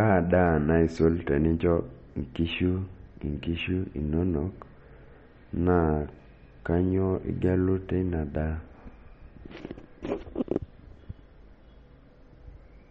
kaa daa naisul tenincho inkishu inonok naa kanyioo igelu teina daa?